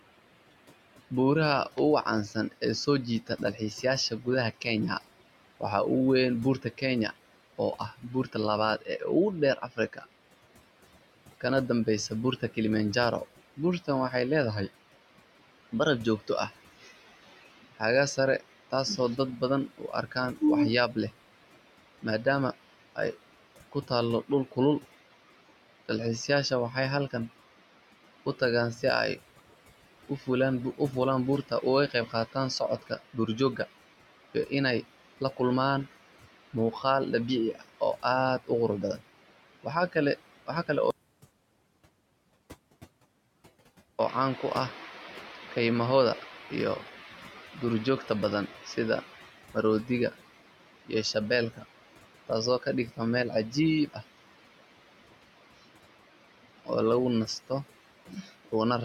Buuraha ugu caansan ee soo jiita dalxiisayaasha gudaha Kenya waxaa ugu weyn Buurta Kenya oo ah buurta labaad ee ugu dheer Afrika kana dambeysa Buurta Kilimanjaro. Buurtan waxay leedahay baraf joogto ah xagga sare taasoo dadka badan u arkaan wax yaab leh maadaama ay ku taallo dhul kulul. Dalxiisayaashu waxay halkaas u tagaan si ay u fuulaan buurta, uga qeyb qaataan socodka duurjoogta, iyo inay la kulmaan muuqaal dabiici ah oo aad u qurux badan. Waxaa kaloo oo caan ku ah keymahooda iyo duurjoogto badan sida maroodiyada iyo shabeelka, taasoo ka dhigta meel cajiib ah oo lagu nasto loona